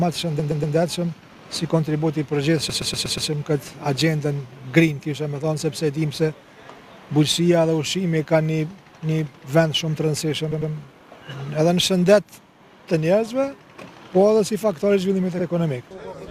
më të shëndetshëm si kontributi përgjithshëm këtë agendën green, kështu e me thonë sepse dim se bujësia dhe ushqimi ka një, një vend shumë të rëndësishëm edhe në shëndet të njerëzve, po edhe si faktori zhvillimit ekonomik.